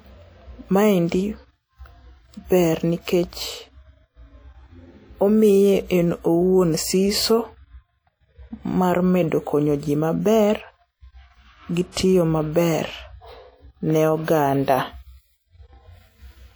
Maendi ber nikech omiye en owuon siso mar medo konyoji maber, gi tiyo maber ne oganda.